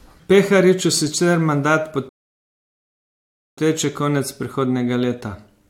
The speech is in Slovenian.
Perhariću sicer mandat poteče konec prihodnjega leta.